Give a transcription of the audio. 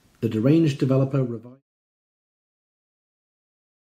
The deranged developer revised his application source code after a careful